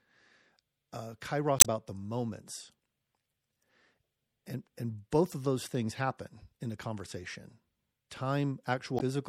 uh, kairos about the moments. And, and both of those things happen in a conversation time, actual physical